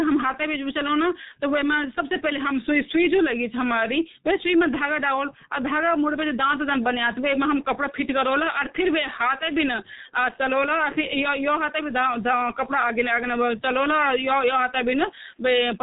यूँमा कैलरी नि व्हंदि, यि दाँतो की सड़न, केविटी पैदा नि करदन। यूँका नुकसान छिन -यि मधुमेह रोग्यूं ते नुकसानदायक व्हंदन, यि पेट का